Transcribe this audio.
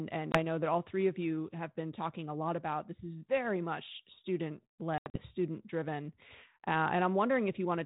and I know that all three of you have been talking a lot about this is very much student led, student driven. Uh, and I'm wondering if you want to